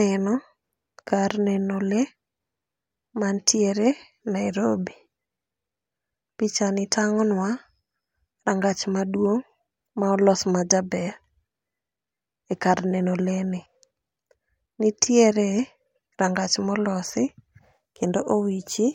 aneno kar neno lee manitiere Nairobi. Pichani tang'onwa rangach maduong' ma olos majaber e kar neno lee ni. Nitiere rangach molosi kendo owichi